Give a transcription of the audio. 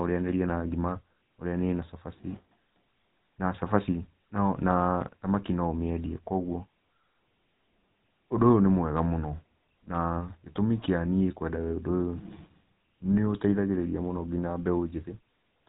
ũrĩanĩrie na ngima, ũrĩanĩrie na cabaci na cabaci na thamakĩ no ũmĩendie koguo, ũndũ ũyũ nĩ mwega mũno na gĩtũmi kĩa niĩ kũenda ũndũ ũyũ nĩũteithagĩrĩria mũno nginya mbeũ njĩthĩ,